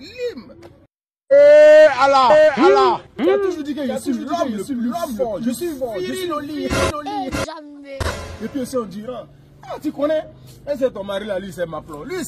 lime. Eh Allah Tu hmm. as toujours dit que je suis l'homme le plus fort. Je suis viril au lit. Et eh, jamais. Et puis aussi on dira, ah tu connais eh, c'est ton mari là, lui c'est ma plan. Lui,